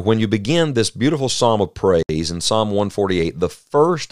when you begin this beautiful psalm of praise in Psalm 148, the first